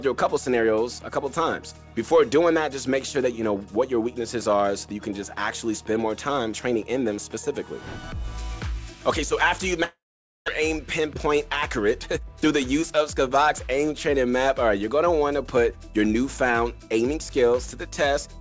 through a couple scenarios a couple times. Before doing that, just make sure that you know what your weaknesses are so you can just actually spend more time training in them specifically. Okay, so after you aim pinpoint accurate through the use of Skaavok aim training map, all right, you're gonna wanna put your newfound aiming skills to the test